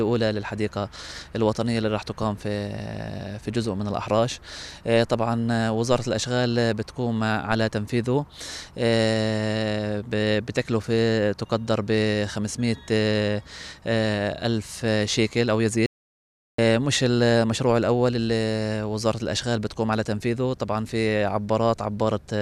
اولى للحديقه الوطنيه اللي راح تقام في في جزء من الاحراش طبعا وزاره الاشغال بتقوم على تنفيذه بتكلفه تقدر ب 500 الف شيكل او يزيد مش المشروع الاول اللي وزاره الاشغال بتقوم على تنفيذه تنفيذه طبعا في عبارات عبارة